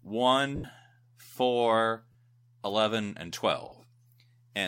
1, 4, 11, and 12. And